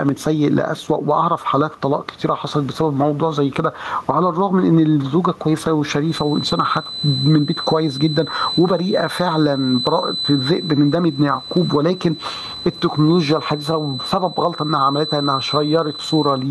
من سيء لأسوأ وأعرف حالات طلاق كتيرة حصلت بسبب موضوع زي كده وعلى الرغم من إن الزوجة كويسة وشريفة وإنسانة حت من بيت كويس جدا وبريئة فعلا براءة الذئب من دم ابن يعقوب ولكن التكنولوجيا الحديثة وسبب غلطة إنها عملتها إنها شيرت صورة